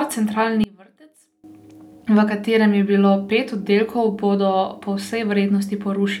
centralni vrtec, v katerem je bilo pet oddelkov, bodo po vsej verjetnosti porušili.